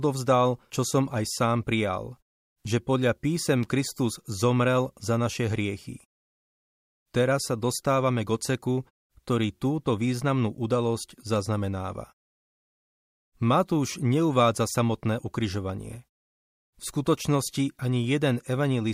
odovzdal, čo som aj sám prijal, že podľa písem Kristus zomrel za naše hriechy. Teraz sa dostávame k oceku, ktorý túto významnú udalosť zaznamenáva. Matúš neuvádza samotné ukrižovanie. V skutočnosti ani jeden evangelista